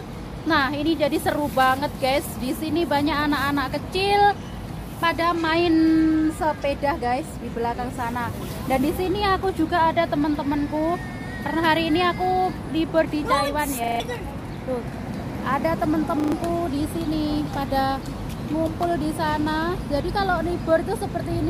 Nah, ini jadi seru banget guys. Di sini banyak anak-anak kecil pada main sepeda guys di belakang sana. Dan di sini aku juga ada teman-temanku. Karena hari ini aku libur di Caiwan ya. Tuh ada temen-temenku di sini pada ngumpul di sana jadi kalau libur itu seperti ini